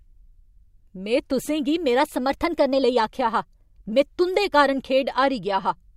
में तुसें गी मेरा समर्थन करने लेई आखेआ हा ! में तुं'दे कारण खेढ हारी गेआ हा!